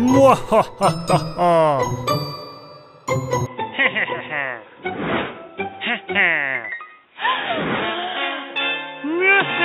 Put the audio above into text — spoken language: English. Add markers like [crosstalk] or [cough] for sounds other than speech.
Ha [laughs] [laughs] ha!